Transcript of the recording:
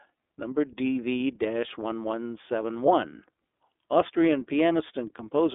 number DV 1171. Austrian pianist and composer